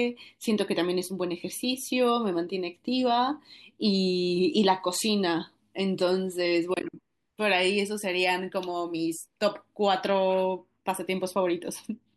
Siento que también es un buen ejercicio, me mantiene activa y, y la cocina. Entonces, bueno, por ahí esos serían como mis top cuatro pasatiempos favoritos.